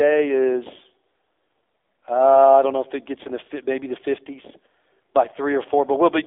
day is uh, I don't know if it gets in the maybe the 50s by three or four, but we'll be